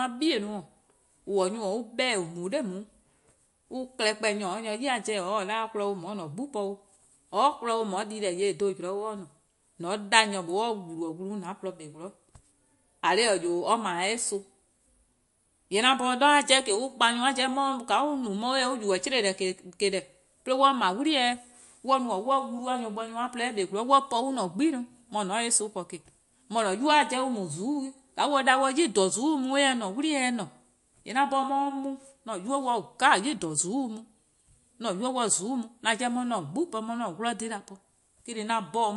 'bei-:, :on :ne nyor+ 'beh-dih-a :on mu-a 'de nao', an klehkpeh nyor :or 'ye-a nyor ya pobo: :or 'ye-a 'o kpon-dih :on 'ye :an-a' 'gbu po 'o, kpon-dih 'o :on 'ye dii-deh :yeh :daa dhen zean' 'o or se :ne, :mor :on 'da nyor 'nor :mor or :wlu-dih wlu-' :an :porluh 'kpa 'zorn, :eh :korn dhih :eh 'wee', or 'ble eh son, :yee' 'an 'bhorn 'de :dha 'jeh an kpa-a nyor+-a 'jeh, eh :se on mor on yubo: 'chlee-deh: :ke :deh, 'e on 'ble 'wli-eh 'de 'an no :ao' an wlu 'de nyor+ bo nyor+-a :porluh-a kpa 'zorn, an po :an-a' 'gbu+ 'i, mor :on se-eh son 'ble :ke, :an-a' 'nynuu:-a 'jeh on mu :zuku'-' 'weh, :ka on 'ye-a 'da 'de on 'ye-a :zuku' :klaba-a mu eh se :ne 'wli-eh se :ne, :yee' 'an 'bhorn 'on 'ye 'de mu 'an-a' 'nynuu: 'ye :zuku' :klaba'-' mu, 'an 'nynuu 'ye :zuku' :klaba-' mu, 'on 'ya "an 'gbu po, 'on 'ye 'an-a' :dhe-dih po, eh-: :korn dhih 'an 'bhorn